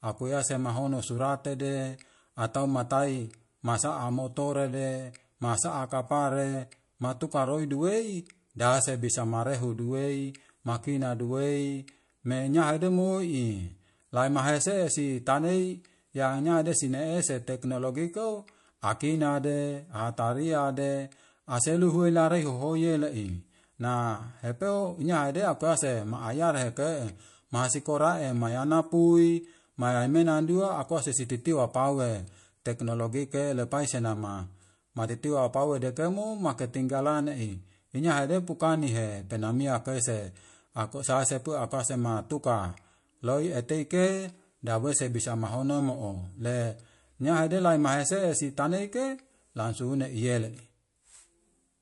akuase mahono suratede atau matai masa'a motorede, masaa kapare mtuka roi duwei dase bisa marehe duwe, makina duwei, menya hede moi'i lai mahesesi tanei yanyade sineesi teknologiko akinade, atariade, aselu huwei larei hoohoyele'i na hepeo nyahede apiase mayare heke'e masikora'e mayane pui, mai aymena dua akuse sititiwa pawe teknologike lapai senam matitiwa pau deke mo makatinggalayei iyahede pukan nihe penamia kese aku sasepua apse matuka loiy eteke dawese bisa mahono mo'o le nya hede lai mahese sitaneike lasune iyele'i.